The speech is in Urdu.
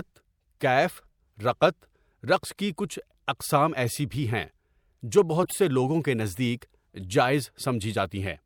کیف، رقَت رقص کی کچھ اقسام ایسی بھی ہیں جو بہت سے لوگوں کے نزدیک جائز سمجھی جاتی ہے.